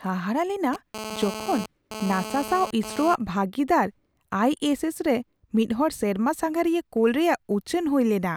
ᱦᱟᱦᱟᱲᱟᱜ ᱞᱮᱱᱟ ᱡᱚᱠᱷᱚᱡ ᱱᱟᱥᱟ ᱥᱟᱣ ᱤᱥᱨᱳᱼᱟᱜ ᱵᱷᱟᱹᱜᱤᱫᱟᱨ ᱟᱭ ᱮᱥ ᱮᱥᱼᱨᱮ ᱢᱤᱫ ᱦᱚᱲ ᱥᱮᱨᱢᱟ ᱥᱟᱸᱜᱷᱟᱹᱨᱤᱭᱟᱹ ᱠᱳᱞ ᱨᱮᱭᱟᱜ ᱩᱪᱷᱟᱹᱱ ᱦᱩᱭᱞᱮᱱᱟ